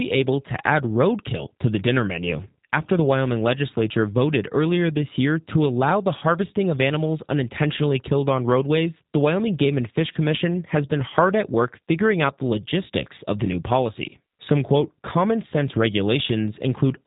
be able to add roadkill to the dinner menu. After the Wyoming legislature voted earlier this year to allow the harvesting of animals unintentionally killed on roadways, the Wyoming Game and Fish Commission has been hard at work figuring out the logistics of the new policy. Some quote, common sense regulations include